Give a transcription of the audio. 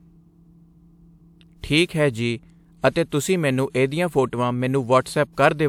ਠੀਕ ਹੈ ਜੀ ਅਤੇ ਤੁਸੀਂ ਮੈਨੂੰ ਇਹਦੀਆਂ ਫੋਟੋਆਂ ਮੈਨੂੰ ਵੱਅਟਸਐਪ ਕਰ